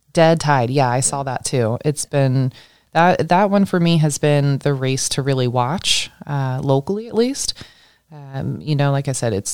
Dead tied. Yeah, I saw that too. It's been that that one for me has been the race to really watch uh, locally, at least. Um, you know, like I said, it's